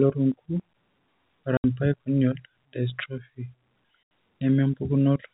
orungu arambai corneal dystrophy nemempukunoto